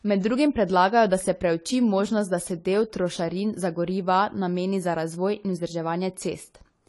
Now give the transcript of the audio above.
Med drugim predlagajo, da se preuči možnost, da se del trošarin za goriva nameni za razvoj in vzdrževanje cest.